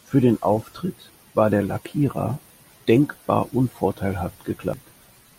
Für den Auftritt war der Lackierer denkbar unvorteilhaft gekleidet.